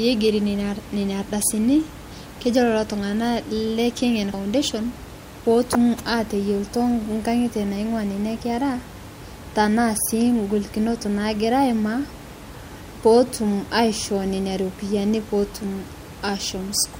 teneig'erii nenia ardasinii kejoo leloo tung'ana Le kenyan foundation pootum ateyeltoo nkang'ite naing'ua nenia keraa tanaa sii ng'olikinot nagiraa aimaa pootum aishoo nenia ropiyani pootum ashom